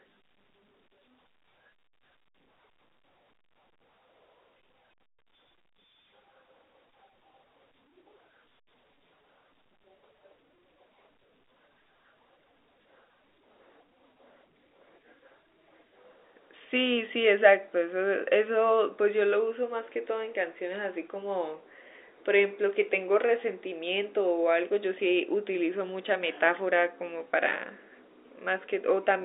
sí, sí, exacto. Eso, eso, pues yo lo uso más que todo en canciones así como por ejemplo, que tengo resentimiento o algo, yo sí utilizo mucha metáfora como para más que o también